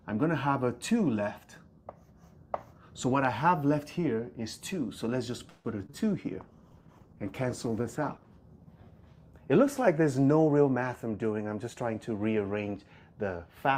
I'm going to have a 2 left. So what I have left here is 2. So let's just put a 2 here and cancel this out. It looks like there's no real math I'm doing. I'm just trying to rearrange the